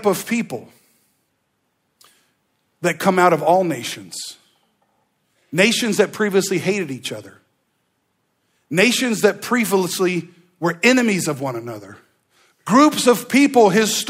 of people that come out of all nations, nations that previously hated each other, nations that previously were enemies of one another. Groups of people